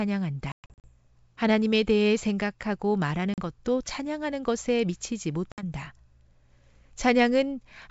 찬양한다. 하나님에 대해 생각하고 말하는 것도 찬양하는 것에 미치지 못한다. 찬양은